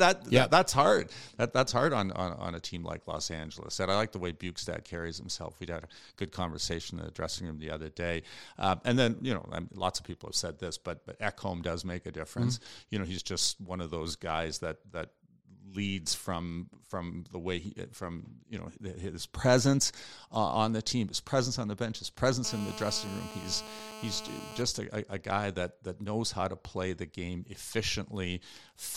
that, yeah. That, that's hard. That that's hard on, on on a team like Los Angeles. And I like the way Bjugstad carries himself. We had a good conversation in the dressing room the other day, uh, and then you know lots of people have said this, but but Ekholm does make a difference. Mm-hmm. You know he's just one of those guys that that leads from from the way he from you know his presence uh, on the team, his presence on the bench, his presence in the dressing room. He's he's just a, a guy that that knows how to play the game efficiently,